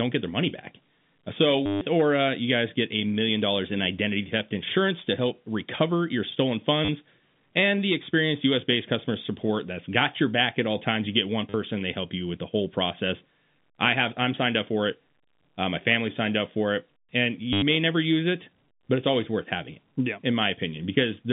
don't get their money back. So with Aura, you guys get a million dollars in identity theft insurance to help recover your stolen funds and the experienced US based customer support that's got your back at all times. You get one person, they help you with the whole process. I have, I'm signed up for it. Uh, my family signed up for it and you may never use it but it's always worth having it. Yeah. In my opinion, because there